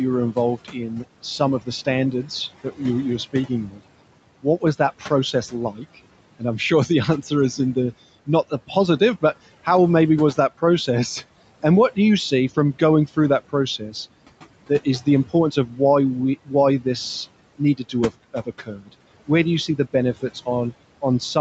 you were involved in some of the standards that you, you were speaking of. What was that process like? And I'm sure the answer is in the not the positive, but how maybe was that process? And what do you see from going through that process that is the importance of why we why this needed to have, have occurred? Where do you see the benefits on on some